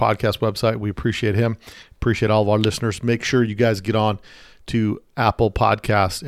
podcast website. We appreciate him. Appreciate all of our listeners. Make sure you guys get on to Apple Podcasts